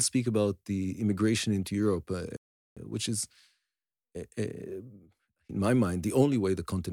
speak about the immigration into Europe, uh, uh which is, uh, uh, in my mind, the only way the continent